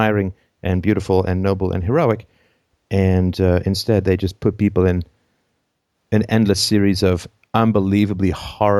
inspiring and beautiful and noble and heroic. And uh, instead, they just put people in an endless series of unbelievably horrifying